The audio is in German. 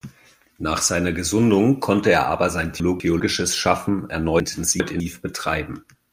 Nach seiner Gesundung konnte er aber sein theologisches Schaffen erneut intensiv betreiben.